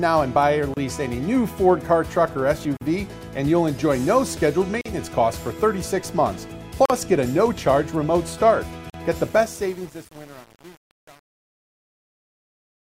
now and buy or lease any new Ford car, truck, or SUV, and you'll enjoy no scheduled maintenance costs for 36 months. Plus, get a no charge remote start. Get the best savings this winter on a new 2018 Ford Explorer